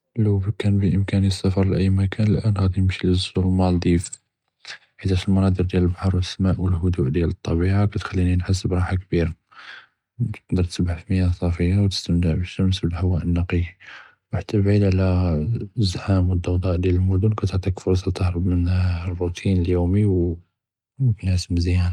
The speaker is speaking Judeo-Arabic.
לו כַּאן בַּאמְכָּאנִי אלסַفַר לְאֵי מָכּאן, גַּנמְשִי לַלמַלדִיף, חיתאש אלמַנַاظֵר דִיאל אלבַּחְר ו אלסּמָאא ו אלחָדֵء דִיאל אלטַבִּיעָה כִּתְחַלִּינִי כִּנחַס רַחַה כְּבִירָה, תִקְדַר תִסְבַּח פִי מִיָּאח סָאפִיָה ו תִסְבַּח פִי מַאא נַקִי, ו חָתָּה בְּעִיד עַלַא אלזַּחָאם ו אלדוּדּוּז ו דִיאל אלמֻדּוּן כִּתְעְטִינִי פְּרְסָה תִהְרַבּ מַלרוטִין אליּוְמִי ו תִנַעַס מְזִיַאן.